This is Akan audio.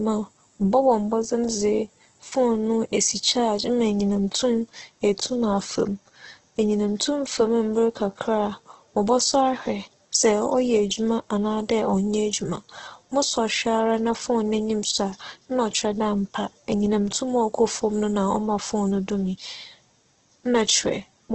a mobͻbͻ mbͻdzen dze foon no esi ͻharge mma enyinam tum etum afa mu. Enyinam tum fa mu mber kakra a, mobͻsͻ ahwɛ sɛ ͻyɛ edwuma anaa dɛ ͻnnyɛ edwuma. Mosͻ hwɛ ara na foon n'enyim sͻ a nna ͻkyerɛ dɛ ampa enyinam tum a ͻkͻ famu no na ͻmaa foon no dumee. Nna kyerɛ